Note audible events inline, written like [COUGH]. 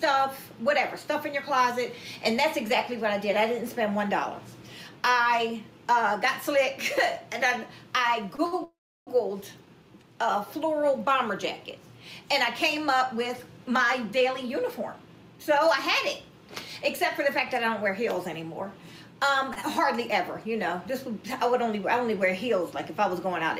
stuff, whatever, stuff in your closet. And that's exactly what I did. I didn't spend $1. I uh, got slick [LAUGHS] and I, I Googled a floral bomber jacket and I came up with my daily uniform. So I had it, except for the fact that I don't wear heels anymore. Um, hardly ever, you know. This would, I would only I only wear heels like if I was going out